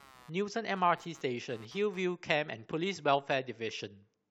Newton M R T Station Hillview Camp and Police Welfare Division